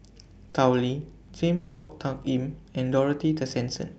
Tao Li James Wong Tuck Yim and Dorothy Tessensohn